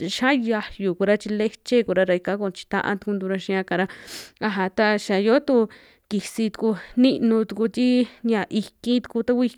texia yiayu kura chi leche kura ra, ika ku chitaa tukuntura xiaka ra, aja ta xia yootu kisi tuku ninu tuku tii ña iki tuku, taku